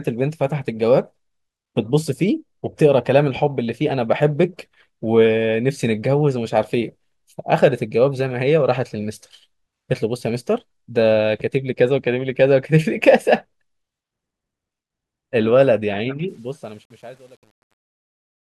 البنت فتحت الجواب بتبص فيه وبتقرا كلام الحب اللي فيه انا بحبك ونفسي نتجوز ومش عارف ايه فاخدت الجواب زي ما هي وراحت للمستر قالت له بص يا مستر ده كاتب لي كذا وكاتب لي كذا وكاتب لي كذا الولد يا عيني بص انا مش مش عايز اقول لك اللي حصل فيه